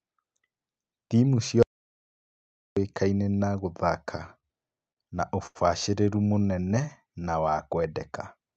Timũ ciothe nĩciũĩkaine na gũthaka na ũbacĩrĩru mũnene na wa kwendeka